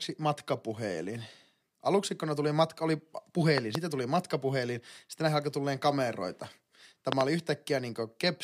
matkapuhelin. Aluksi kun tuli matka, oli puhelin, sitten tuli matkapuhelin, sitten näihin alkoi tulleen kameroita. Tämä oli yhtäkkiä niin